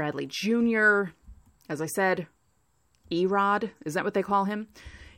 Bradley Jr. As I said, Erod, is that what they call him?